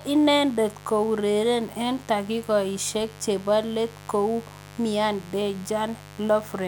inendet koureren eng takikaishek chebo let kingoumian Dejan Lovren.